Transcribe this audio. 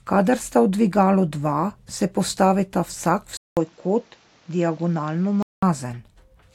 Kadar sta v dvigalu dva, se postavita vsak v svoj kot, diagonalno narazen.